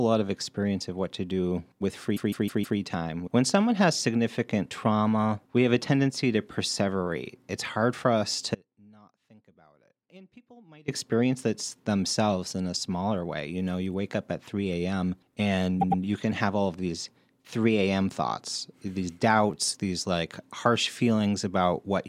lot of experience of what to do with free time. When someone has significant trauma, we have a tendency to perseverate. It's hard for us to experience this themselves in a smaller way. You know, you wake up at 3 a.m. and you can have all of these 3 a.m. thoughts, these doubts, these like harsh feelings about what